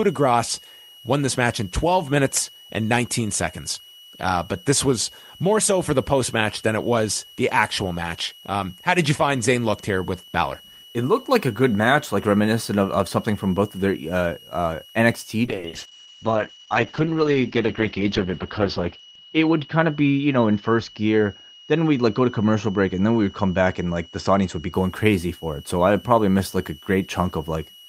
de grace, won this match in 12 minutes and 19 seconds. Uh, but this was more so for the post match than it was the actual match. Um, how did you find Zayn looked here with Balor? It looked like a good match, like reminiscent of, of something from both of their uh, uh, NXT days. But I couldn't really get a great gauge of it because like it would kind of be you know in first gear. Then we'd like go to commercial break, and then we would come back, and like this audience would be going crazy for it. So I probably missed like a great chunk of like